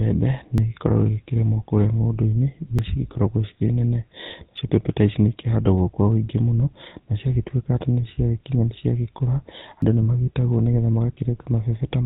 mbembe nĩ ĩgĩkoragwo ĩgĩkĩrĩmwo kũrĩa ng'ũndũ-inĩ iria cigĩkoragwo cirĩ nene, nacio mbembe ta ici nĩ ikĩhandagwo kwa ũingĩ mũno, na ciagĩtuĩka atĩ nĩ ciagĩkinya nĩ ciagĩkũra, andũ nĩ magĩtagwo nĩgetha magakĩrenga mabebe ta